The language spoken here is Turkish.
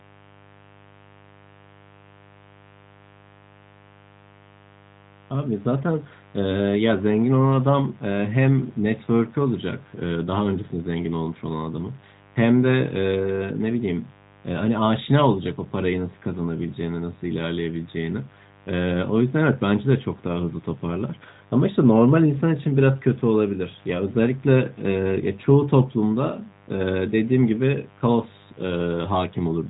Abi zaten e, ya zengin olan adam e, hem network'ü olacak e, daha öncesinde zengin olmuş olan adamın hem de e, ne bileyim e, hani aşina olacak o parayı nasıl kazanabileceğini nasıl ilerleyebileceğini. E, o yüzden evet bence de çok daha hızlı toparlar. Ama işte normal insan için biraz kötü olabilir. Ya özellikle e, ya çoğu toplumda e, dediğim gibi kaos e, hakim olur